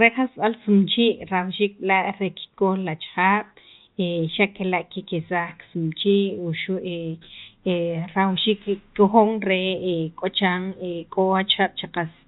re jasb'al sa'mchii' rajawxiik b'la' re kikkoj li achejaab' xa' kela' kikalsaj kisamchii' wuxu' rajawxiik kikojon k'o chiran k'o achejaab' che qas